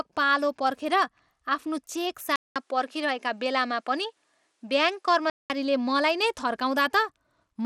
पालो पर्खेर आफ्नो चेक साट्न पर्खिरहेका बेलामा पनि ब्याङ्क कर्मचारीले मलाई नै थर्काउँदा त